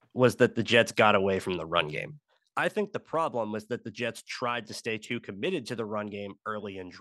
was that the Jets got away from the run game. I think the problem was that the Jets tried to stay too committed to the run game early in